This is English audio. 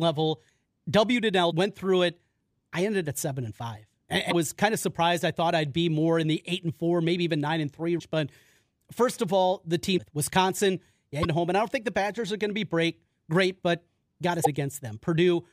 level. W denelled went through it. I ended at seven and five and, was kind of surprised. I thought I'd be more in the eight and four, maybe even nine and three range. But first of all, the teams with Wisconsin, yeah, at home. And I don't think the Badgers are going to be break, great, but got to against them. Purdue,